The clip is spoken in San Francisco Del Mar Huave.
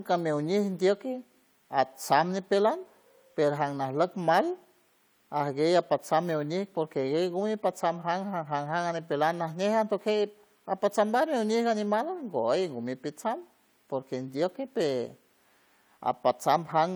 me uñij dieki atsam nipelard pero jarnalok mal aguey apatsam me uñij porque egomejk patsamjam jarjam jarajam ñipeland najñeja atojey apatsambar ñiuñega nimal goey gumet pisay porque endioke porque apatsam jam